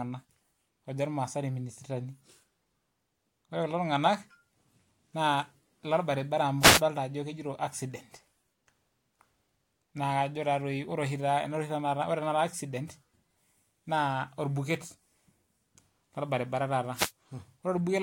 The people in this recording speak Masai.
tunganak oojo irmaasai irminisitani. Ore kulo tunganak naa lorbaribara amu kadolita ajo kigero accident, naa ore tenakata accident, naa orbuket lorbaribara taata. Ore orbuket